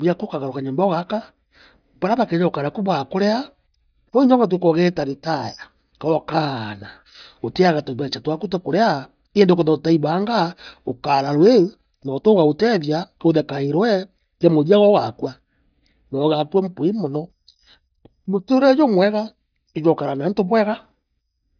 biaku, ukagura kanyoomba ugaaka, barea bakeja gukara ku baakurea, kou inya gwatuika ugeeta retire, kokaana. utiaga tubecha twaku twa kurea indi ukethea utaibanga. ukaara rwi, notii ugautethia, uthekairwe, kia muthia koogakua. Noogaakua mpwii mono. Mutuurire jumwega, ijwaukara na antu bwega,